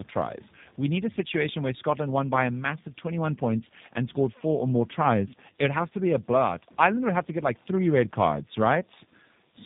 tries. We need a situation where Scotland won by a massive 21 points and scored four or more tries. It would have to be a blowout. Ireland would have to get like three red cards, right?